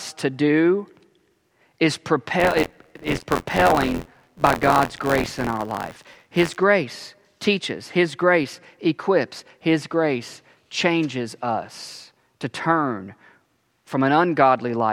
to do is, propel, It is propelling by God's grace in our life. His grace teaches, His grace equips, His grace changes us to turn from an ungodly life,